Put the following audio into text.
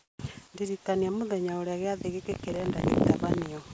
ndirikania mũthenya ũrĩa gĩathĩ gĩkĩ kĩrendeka gĩtabanio